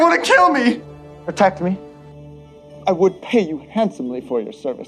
want to kill me! Protect me. I would pay you handsomely for your services.